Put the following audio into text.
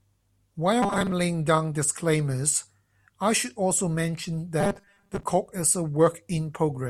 While I'm laying down disclaimers, I should also mention that the code is a work in progress.